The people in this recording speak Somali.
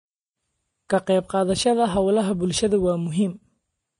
Ka qayb qaadashada hawlaha bulshada waa muhiim.